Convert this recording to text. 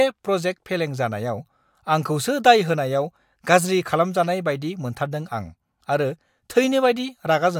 project फेलें जानायाव आंखौसो दाय होनायाव गाज्रि खालामजानाय बायदि मोनथारदों आं आरो थैनोबायदि